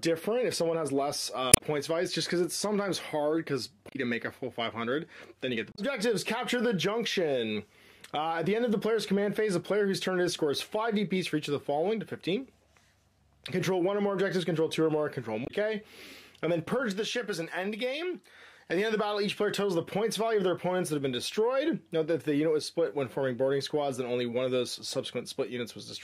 different if someone has less uh, points vice, just because it's sometimes hard because points to make a full 500, then you get the Objectives Capture the junction. Uh, at the end of the player's command phase, the player whose turn it is scores 5 VPs for each of the following to 15. Control one or more objectives, control two or more, control 40k. And then Purge the Ship is an end game. At the end of the battle, each player totals the points value of their opponents that have been destroyed. Note that if the unit was split when forming boarding squads, then only one of those subsequent split units was